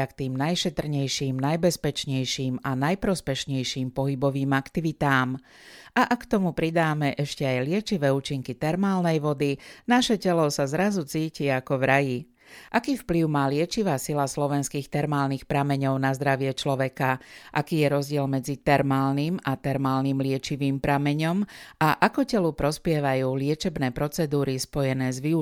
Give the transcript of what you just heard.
k tým najšetrnejším, najbezpečnejším a najprospešnejším pohybovým aktivitám. A ak tomu pridáme ešte aj liečivé účinky termálnej vody, naše telo sa zrazu cíti ako v raji. Aký vplyv má liečivá sila slovenských termálnych prameňov na zdravie človeka? Aký je rozdiel medzi termálnym a termálnym liečivým prameňom? A ako telu prospievajú liečebné procedúry spojené s